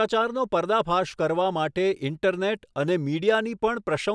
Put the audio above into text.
ભ્રષ્ટાચારનો પર્દાફાશ કરવા માટે ઈન્ટરનેટ અને મીડિયાની પણ પ્રશંસા